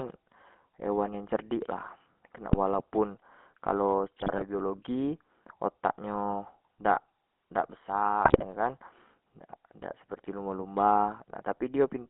hewan yang cerdik lah, walau pun kalo secara biologi otak nyo dak- dak besak yo kan, dak seperti lumba- lumba tapi dio